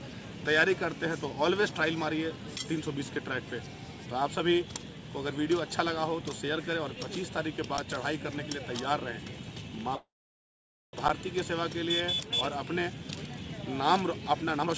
तैयारी करते हैं तो ऑलवेज ट्रायल मारिए 320 के ट्रैक पे तो आप सभी को अगर वीडियो अच्छा लगा हो तो शेयर करें और 25 तारीख के बाद चढ़ाई करने के लिए तैयार रहें माँ भारती की सेवा के लिए और अपने नाम अपना नाम